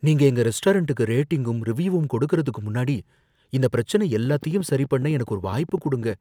நீங்க எங்க ரெஸ்டாரண்டுக்கு ரேட்டிங்கும் ரிவ்யூவும் கொடுக்கறதுக்கு முன்னாடி, இந்தப் பிரச்சனை எல்லாத்தையும் சரிபண்ண எனக்கு ஒரு வாய்ப்புக் கொடுங்க,